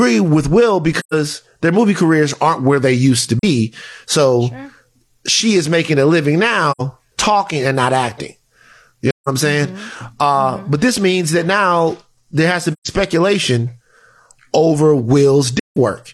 degree with Will because their movie careers aren't where they used to be. So sure. she is making a living now talking and not acting. You I'm saying? Mm-hmm. Uh, mm-hmm. But this means that now there has to speculation over Will's work.